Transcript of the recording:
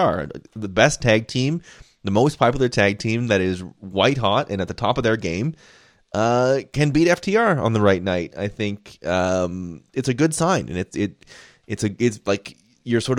the best tag team, the most popular tag team that is white hot and at the top of their game. Uh, can beat FTR on the right night. I think um, it's a good sign, and it's it it's a it's like you're sort